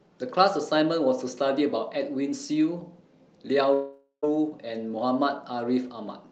The class assignment was to study about Edwin Siew Liao Yingru and Muhammad Ariff Ahmad